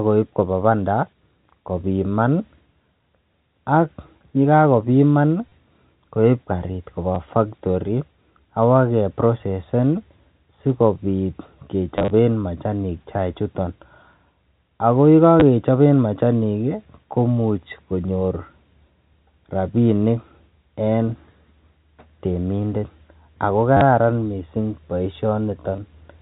koip koba banda kobiman ak yekakobiman koip karit koba faktori ak ba keprosesen sigopit kechoben machanik chai chuton. Ago ye kakechoben machanik komuch konyor rapinik en temindet ago kararan mising boisionito